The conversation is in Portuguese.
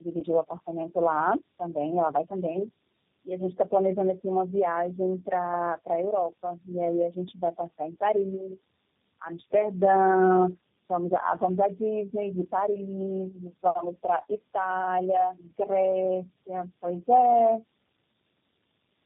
dividiu o apartamento lá também, ela vai também. E a gente está planejando aqui uma viagem para para a Europa. E aí a gente vai passar em Paris, Amsterdã, vamos a, vamos à Disney de Paris, vamos para Itália, Grécia. Pois é,